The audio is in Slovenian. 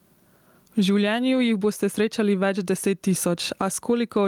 V življenju jih boste srečali več deset tisoč, a s koliko